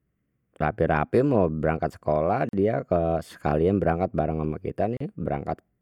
rapi rapi mau berangkat sekolah dia ke sekalian berangkat bareng ama kita ni berangkat